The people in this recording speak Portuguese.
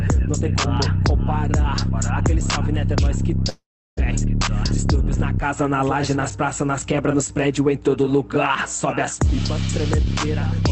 não tem como casa, na laje, nas praças, nas quebras, nos prédios, em todo lugar. Sobe as pipas, tremedeira,